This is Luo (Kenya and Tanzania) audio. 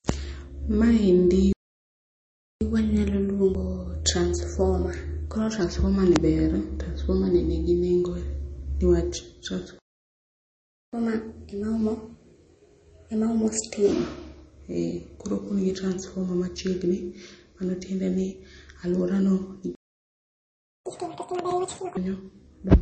Maendi wanyalo luongo ni transformer koro transformer nigi nengo ni wach transformer ema omo, ema omo stima koro ka transforme ni machiegni to mano tiende ni aluora no ni gi stima to stima ber ni wach stima